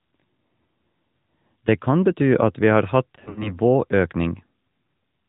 Det kan bety at vi har hatt en nivåøkning.